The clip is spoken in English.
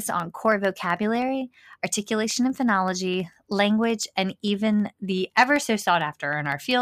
on core vocabulary, articulation and phonology, language, and even the ever so sought after in our field,